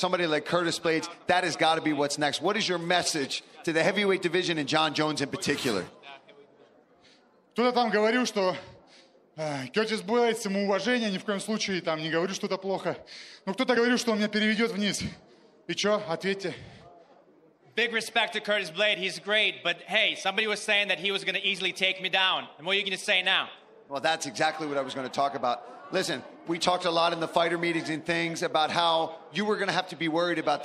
somebody like Curtis Blaydes, that has got to be what's next. What is your message to the heavyweight division and Jon Jones in particular? Кто-то там говорил, что э, Кертис Блейдс, ему уважение, ни в коем случае там не говорю что-то плохо. Но кто-то говорил, что он меня переведет вниз. И чё, ответьте. Big respect to Curtis Blade, he's great, but hey, somebody was saying that he was going to easily take me down. And what are you going to say now? Well, that's exactly what I was going to talk about. Listen, we talked a lot in the fighter meetings and things about how you were going to have to be worried about